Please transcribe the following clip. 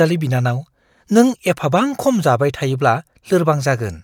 अनजालि बिनानाव, नों एफाबां खम जाबाय थायोब्ला लोरबां जागोन।